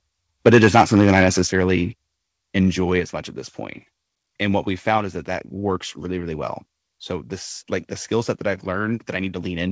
But it is not something that I necessarily enjoy as much at this point. And what we found is that that works really, really well. So this like the skill set that I've learned that I need to lean